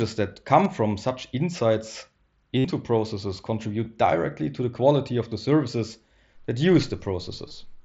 that come from such insights into processes contribute directly to the quality of the services that use the processes.